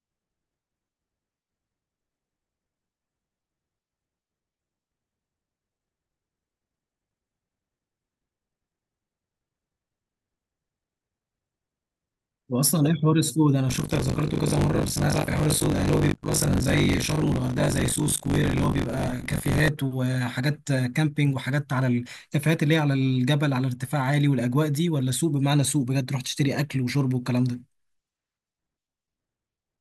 واصلا ايه حوار السوق ده انا شفتك ذكرته كذا مره بس انا عايز اعرف ايه حوار السوق ده هل هو بيبقى مثلا زي شرم والغردقه زي سو سكوير اللي هو بيبقى كافيهات وحاجات كامبينج وحاجات على الكافيهات اللي هي على الجبل على ارتفاع عالي والاجواء دي ولا سوق بمعنى سوق بجد تروح تشتري اكل وشرب والكلام ده